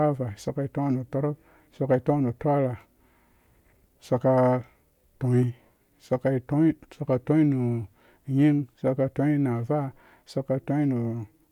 utɔɔra- isoka toõ nu utɔɔtokl isoka toõ nu utɔɔrha-isoka- tɔɔnyi.-isoka tɔɔnyi ny nying isoka tɔɔnyi nu uvaa- isoka tɔɔngi nu